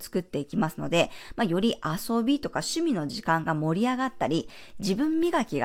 作っていきますので、まあ、より遊びとか趣味の時間が盛り上がったり、自分磨きが